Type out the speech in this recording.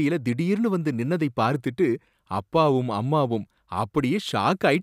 திடீர்னு வந்து நின்னதை பார்த்துட்டு அப்பாவும் அம்மாவும் அப்படியே ஷாக்